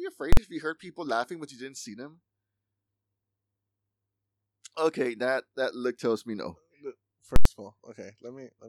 afraid if you heard people laughing but you didn't see them okay that that look tells me no first of all, okay, let me let